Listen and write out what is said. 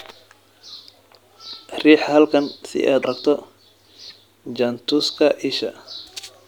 Riix halkan si aad aragto jaantuska isha